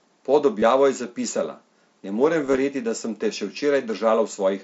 Pod objavo je zapisala: "Ne morem verjeti, da sem te še včeraj držala v svojih